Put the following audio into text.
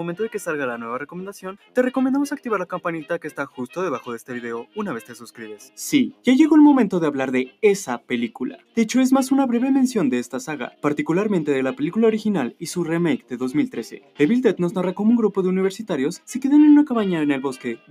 momento de que salga la nueva recomendación, te recomendamos activar la campanita que está justo debajo de este video una vez te suscribes. Sí, ya llegó el momento de hablar de esa película. De hecho es más una breve mención de esta saga, particularmente de la película original y su remake de 2013. Evil Dead nos narra cómo un grupo de universitarios se quedan en una cabaña en el bosque,